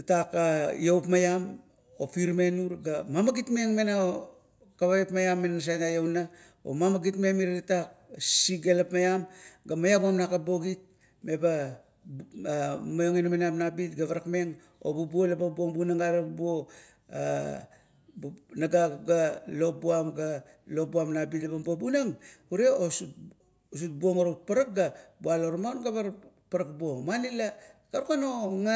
Tatak ioup maiam, ofirmeng nur ga magitmeng mena kavapmaiam me nasait na iouna, omamagitmeng sisigalap maiam, ga maiabuam nap bogit, meba mumaiong inamaniap nabit ga parakmeng, obubuo lama mubuong bunang are bubuo nagap ga lop buam ga lop buam nabit la ba mubuong bunang, ure osukbuong ara paparak, ga bualo maun, muana lakaruka